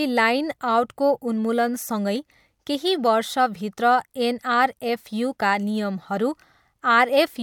line आउटको उन्मूलनसँगै केही वर्षभित्र एनआरएफयूका नियमहरू